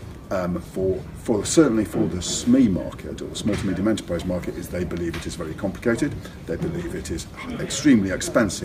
um, for, for certainly for hmm. the SME market or the small to medium enterprise market is they believe it is very complicated, they believe it is extremely expensive,